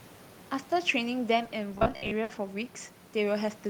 after training them in one area for weeks they will have to